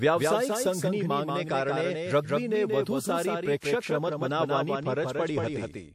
વ્યાવસાયિક સંઘની માંગને કારણે રગ્બીને વધુ સારી 'પ્રેક્ષક' રમત બનાવવાની ફરજ પડી હતી.